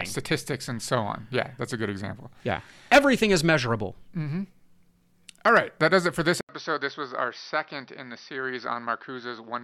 statistics and so on. Yeah, that's a good example. Yeah. Everything is measurable. Mm-hmm. All right, that does it for this episode. This was our second in the series on Marcuse's One